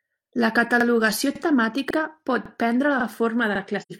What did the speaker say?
La catalogació temàtica pot prendre la forma de